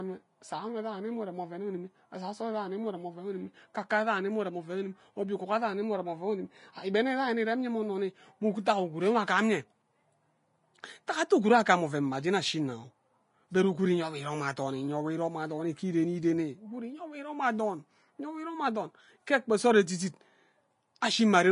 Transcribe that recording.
sir enwe rani mme urem oven enwe unimi abuso rani mme urem oven enwe unini oven ire kaka enwe mme urem oven rem aven enwe unimi obie uguga rani mme urem oven enwe unimi igben ran ireme nna mme onno nni ntak ughuru ja ghe agam nye ntak atte ughuru agam oven mma jeni ashi but ughura inye wo irom athon inye wo irom athom nke ire irene inye wo irom athom inye wo irom athon ke kpe nsod edit edit ashi mma ren